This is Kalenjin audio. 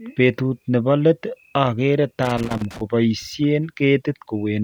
betut nebo let ageere Talam ko kiboisien ketik